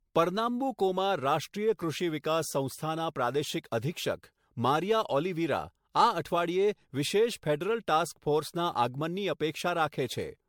પરનામ્બુકોમાં રાષ્ટ્રીય કૃષિ વિકાસ સંસ્થાના પ્રાદેશિક અધિક્ષક, મારિયા ઓલિવિરા, આ અઠવાડિયે વિશેષ ફેડરલ ટાસ્ક ફોર્સના આગમનની અપેક્ષા રાખે છે.